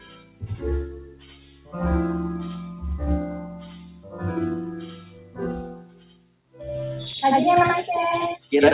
はじめまして。いらっ